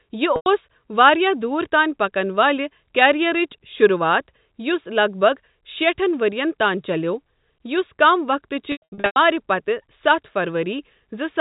یہِ اوس واریاہ دوٗر تانۍ پَکن والہِ کیریَرٕچ شُروٗعات، یُس لگ بگ شیٹھن ؤرِین تان چَلیٛوو، یُس کم وقتٕچہِ بٮ۪مارِ پتہٕ ستھ فرؤری، زٕ